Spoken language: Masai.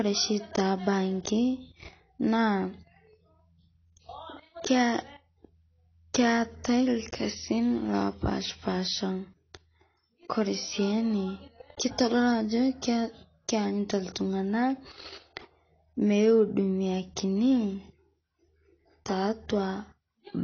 shii tebanki naa ketae lkazin lopashpasha Kore si ene keitodolu ajo keanyuta ltungana meudumiakini tatua